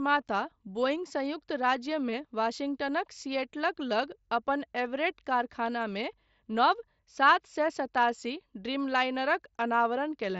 निर्माता बोईंङ्ग संयुक्त राज्यमे वाशिंगटनक सिएटलक लग अपन एवरेट कारखानामे नव सात सए सत्तासी ड्रीमलाइनरक अनावरण कयलनि।